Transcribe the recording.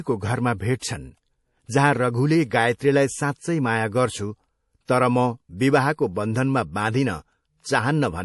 घरमा भेट्छन् जहाँ रघुले गायत्रीलाई साँच्चै माया गर्छु तर म विवाहको बन्धनमा बाँधिन चाहान्न